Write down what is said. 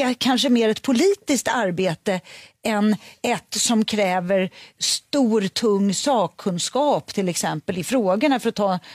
kanske mer ett politiskt arbete än ett som kräver stor, tung sakkunskap till exempel i frågorna. För att ta